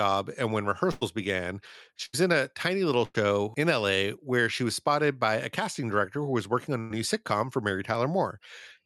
job and when rehearsals began, she was in a tiny little show in LA where she was spotted by a casting director who was working on a new sitcom for Mary Tyler Moore.